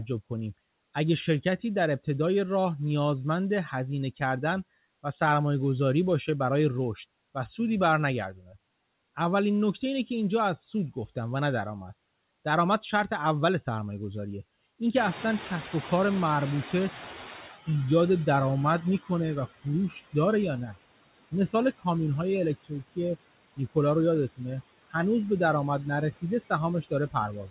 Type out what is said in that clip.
کنیم اگه شرکتی در ابتدای راه نیازمند هزینه کردن و سرمایه گذاری باشه برای رشد و سودی نگردونه اولین نکته اینه که اینجا از سود گفتم و نه درآمد درآمد شرط اول سرمایه گذاریه اینکه اصلا کسب و کار مربوطه ایجاد درآمد میکنه و فروش داره یا نه مثال کامیون های الکتریکی نیکولا رو یادتونه هنوز به درآمد نرسیده سهامش داره پرواز میکنه